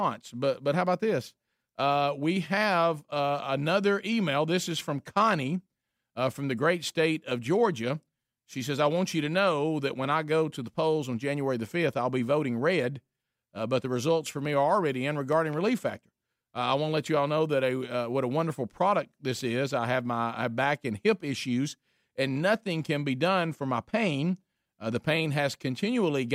response. But but how about this? Uh, we have uh, another email. This is from Connie uh, from the great state of Georgia. She says, "I want you to know that when I go to the polls on January the fifth, I'll be voting red, uh, but the results for me are already in regarding relief factor." I want to let you all know that a what a wonderful product this is. I have my I have back and hip issues and nothing can be done for my pain. Uh, the pain has continually